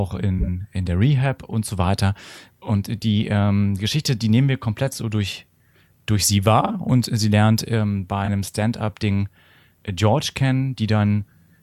auch in, in der Rehab und so weiter. Und die ähm, Geschichte, die nehmen wir komplett so durch, durch sie wahr und sie lernt ähm, bei einem Stand-up-Ding äh, George kennen, die dann